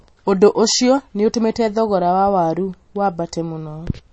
ũndũ ũcio nĩ ũtũmĩte thogora wa warũi wambate mũno.